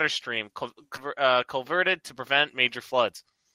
waterstream, culverted to prevent major floods.